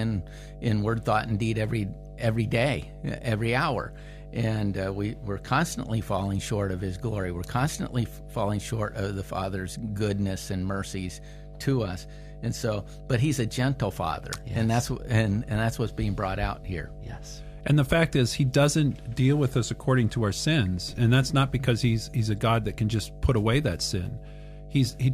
sin in word, thought, and deed every every day, every hour, and uh, we we're constantly falling short of His glory. We're constantly falling short of the Father's goodness and mercies to us. And so, but He's a gentle Father, yes. and that's and and that's what's being brought out here. Yes. And the fact is, he doesn't deal with us according to our sins, and that's not because he's he's a God that can just put away that sin. He's he